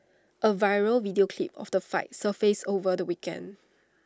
A viral video clip of the fight surfaced over the weekend